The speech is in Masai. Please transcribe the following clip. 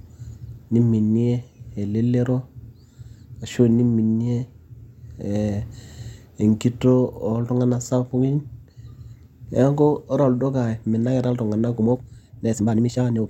niminie elelero ashu niminie enkitoo oltung'anak sapukin neeku ore olduka iminakita iltung'anak kumok nees imbaa nemishia neokisho